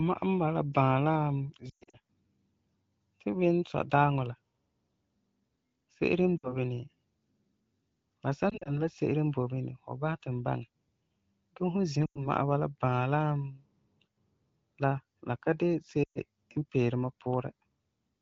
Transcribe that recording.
ma'ɛ mɛ bala baalam zi'a, ti beni n sɔi daaŋɔ la, se'ere n bini? La san dɛna la se'ere n boi bini, fu basɛ ti n baŋɛ, gee fum zi ma'a bala baalam la, la ka de se'ere pee mam puurɛ.